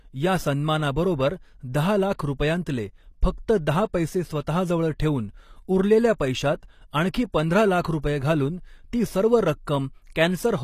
या सन्मानाबरोबर दहा लाख रुपयांतले फक्त दहा पैसे स्वतःजवळ ठेवून उरलेल्या पैशात आणखी पंधरा लाख रुपये घालून ती सर्व रक्कम कॅन्सर